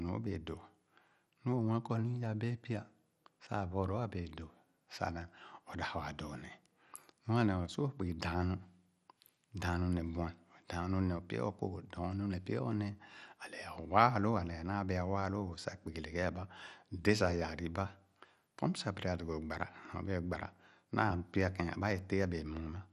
nu o’bēe dōō. Lō o’mue kɔ nu i’a bēē py’a sah bɔlóó a’bēē dōō, sah naa, o’wa dóó neh. Nu nāā, su o’kugi dāām nu, dāān nu neh bueh, dāān nu neh pya o’kooh, dɔɔnu neh pya o’néé, a’le waa lóó a’le ānaà be’a waa lóó sah kpugi leghe a’ba, dé sah yaariba. Pɔm sah bera dogo gbàrá nyorbee gbàrá naa bi’a kēēn abà ye teh e’a bēē mum a.